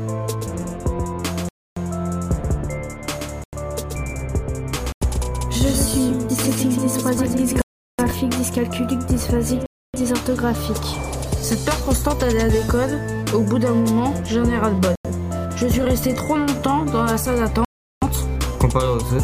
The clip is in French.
Je suis dyslexique, dysphasique, dysgraphique, dyscalculique, dysphasique, dysorthographique. Cette peur constante à l'école. au bout d'un moment, j'en ai ras-le-bol. Je suis restée trop longtemps dans la salle d'attente. Comparé aux autres,